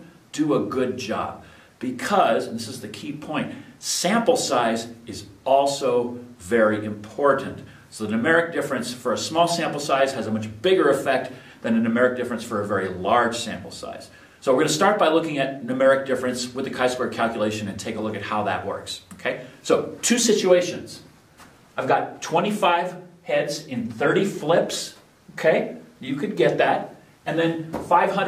do a good job because, and this is the key point, sample size is also very important. So the numeric difference for a small sample size has a much bigger effect than a numeric difference for a very large sample size. So we're going to start by looking at numeric difference with the chi-square calculation and take a look at how that works. Okay? So two situations. I've got 25 heads in 30 flips. Okay? You could get that. And then